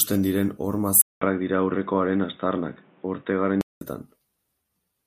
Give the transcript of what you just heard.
ikusten diren horma zaharrak dira aurrekoaren aztarnak, Ortegaren hitzetan.